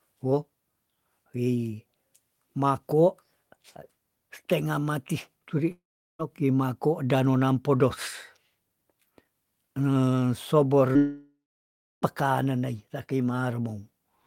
woh wei mako stengamati turi kei mako dano nampodos, ene sobor empekanen nai sakei mar rumou.